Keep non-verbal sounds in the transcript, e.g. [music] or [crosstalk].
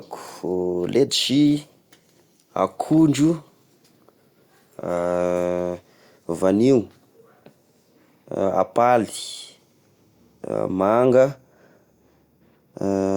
fantako: [hesitation] ledsy, akondro, [hesitation] vanio, [hesitation] apaly, [hesitation] manga, [hesitation]